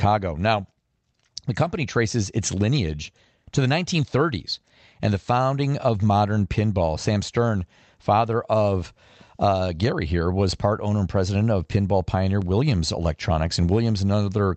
Chicago. Now, the company traces its lineage to the 1930s and the founding of modern pinball. Sam Stern, father of uh, Gary here was part owner and president of pinball pioneer Williams Electronics, and Williams and other